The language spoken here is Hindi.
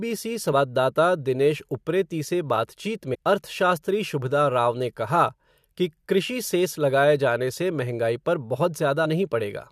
बीबीसी संवाददाता, दिनेश उप्रेती से बातचीत में, अर्थशास्त्री, शुभदा राव ने कहा, कि कृषि सेस लगाए जाने से महंगाई पर बहुत ज़्यादा नहीं पड़ेगा.